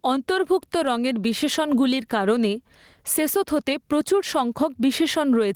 অন্তর্ভুক্ত রঙের বিশেষণগুলির কারণে সেসোথোতে প্রচুর সংখ্যক বিশেষণ রয়েছে।